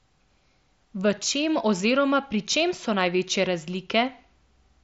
V čem oziroma pri čem so največje razlike?